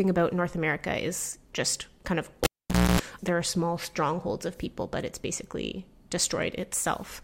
about North America is just kind of There are small strongholds of people, but it's basically destroyed itself.